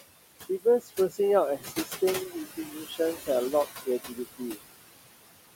even sprucing up existing institution can unlock creativity